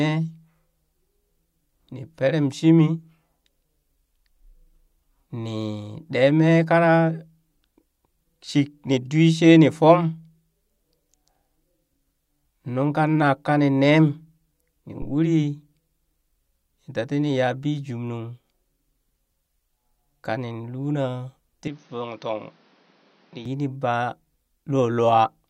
mee ni perem shimii ni ɗee mee ka shit ni duu shee ni fom nuŋ ka nanak kani nem uri tatini ya bii jumnung kanin luna tii vongtong ni yini baa loo lwaa